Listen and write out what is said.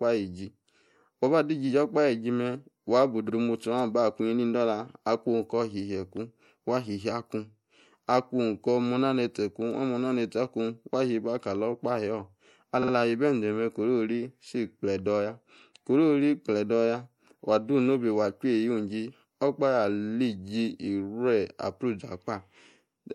okpahe esie, wa ba disi, iyior, okpche iie mer waa boh, odemostie oh, aba, ku ne-ende-idola aku oker, hie-hie ku, wa hihíe aku, aku oh okor, mona, netie, ku, wa yieba, kalor okpahe orr, ala, ahiyi beze, korori-si kledo ya koro-ri kpledo ya, wa dan nobe, wa cheyi iyin-ijie, okpache ala, ijie, ifue aprusa, kpa